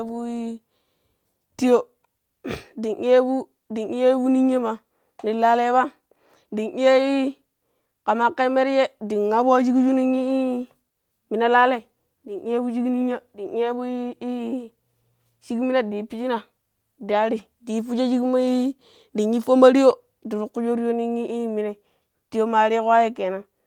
ibuii tiiyo, ndank iya ibu ninya ma nin laalai ba? ndank iya ii, khama kha yuu merchjee ndank afuuya schik-chjuu nin ii mina laalai ndank iya iibuu chjik ninya, ndank iya iibuiii iii schik mina dii iippi chiinadii ari ndan iifoo shiik maai ndii iifoo ma tiiyo ndii tukkuchjo tiiyo nin ii minai tiiyo maa rii kho ayai kenan